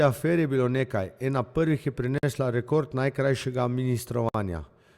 afer je bilo nekaj, ena prvih je prinesla rekord najkrajšega ministrovanja.